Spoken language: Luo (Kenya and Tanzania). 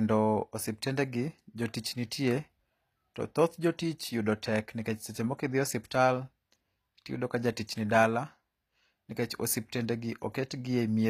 kendo osiptendegi jotich nitie to thoth jotich yudo tek nikech seche moko idhi osiptal to iyudo ka jatich nidala nikech osiptendegi oketgi e miere